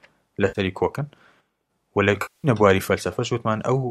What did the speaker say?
لەسەری کۆکن و لە چوینە بواری فەلسەفەش وتمان ئەو